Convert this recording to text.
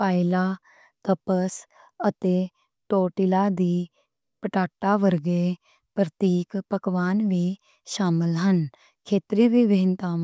نال، ٹاپاس اتے ٹورتییا تے پٹاٹاس ورگے پرتیک پکوان وی شامل ہن۔ کھتری وکھتاں